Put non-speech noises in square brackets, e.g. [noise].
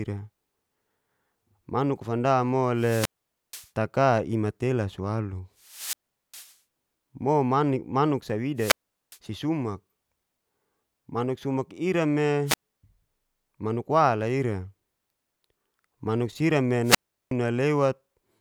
lira. Manuk fanda mole taka'i matelas walu [hesitation] manuk si wida si sumak, manuk sumak ira me manuk wal'a ira manuk sia me nlewt